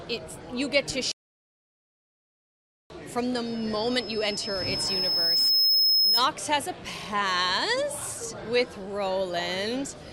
it's you get to from the moment you enter its universe. Knoxx has a past with Roland,